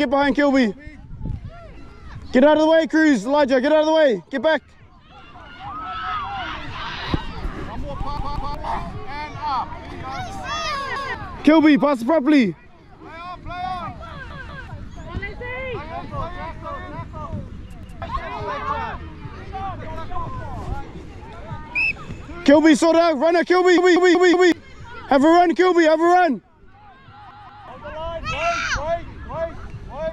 get behind Kilby. Get out of the way, Cruz. Elijah, get out of the way. Get back. One more pass, one more. And up. Kilby, pass it properly. Kilby, sort out. Runner, kill Kilby. Have a run, Kilby. Have a run. On the line. Wait, wait, wait, wait.